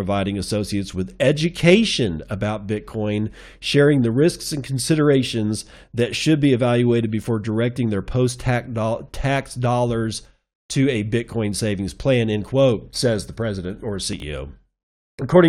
providing associates with education about Bitcoin, sharing the risks and considerations that should be evaluated before directing their post tax dollars to a Bitcoin savings plan, end quote, says the president or CEO. According